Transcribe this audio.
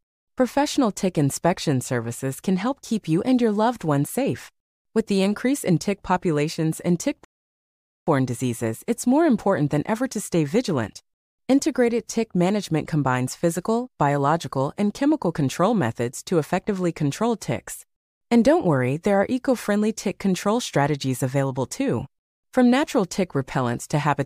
Professional tick inspection services can help keep you and your loved ones safe. With the increase in tick populations and tick-borne diseases, it's more important than ever to stay vigilant. Integrated tick management combines physical, biological, and chemical control methods to effectively control ticks. And don't worry, there are eco-friendly tick control strategies available too. From natural tick repellents to habitat